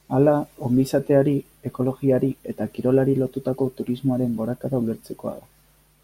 Hala, ongizateari, ekologiari eta kirolari lotutako turismoaren gorakada ulertzekoa da.